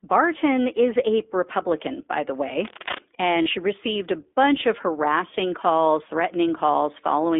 Barton is a Republican, by the way. And she received a bunch of harassing calls, threatening calls following